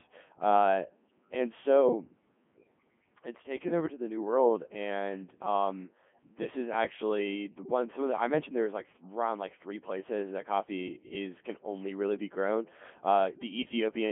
Uh, and so it's taken over to the New World, and um, this is actually the one. Some of the I mentioned there's like around like three places that coffee is can only really be grown. Uh, the Ethiopian